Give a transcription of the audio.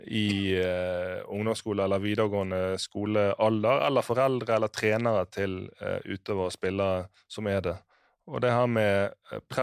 i uh, ungdomsskole eller videregående skolealder, eller foreldre eller trenere til uh, utøvere og spillere som er det. Og det her med